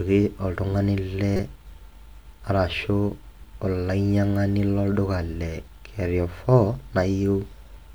oltung'ani le CS[carrefour]CS arashu olainyang'ani lolduka le CS[carrefour]CS